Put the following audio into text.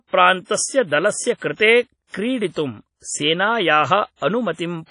संयुक्तप्रान्तस्य दलस्य कृते क्रीडितुं सेनायाः अनुमतिं